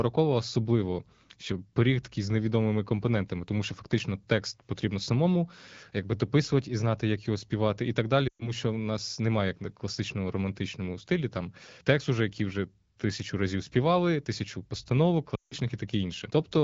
барокова особливо що пиріг такий з невідомими компонентами, тому що фактично текст потрібно самому якби дописувати і знати, як його співати, і так далі, що в нас немає як на класичному романтичному стилі там текст, уже який вже тисячу разів співали, тисячу постановок, класичних і таке інше. Тобто,